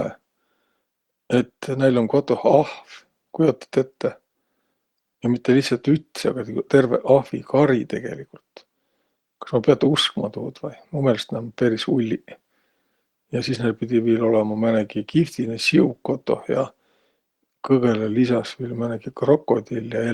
et näil um kotoh ahv. Kujotat ette? Ja mitte lihtsält üts, aga nigu terveq ahvikari tegeligult. Kas ma piät uskma tuud vai? Mu meelest nä ummaq peris ulliq. Ja sis näil pidi olõma viil määnegi kihvtine siug kotoh ja kõgõlõ lisas viil määnegi krokotill ja